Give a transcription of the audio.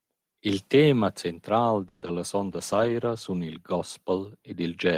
Il tema central la sonda saira sun il gospel ed il